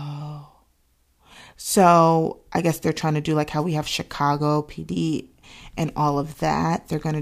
So I guess they're trying to do like how we have Chicago PD and all of that. They're going to